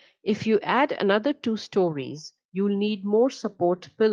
If you add another two storeys, you'll need more support